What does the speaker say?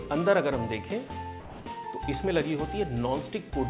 अंदर अगर हम देखें तो इसमें लगी होती है नॉन स्टिक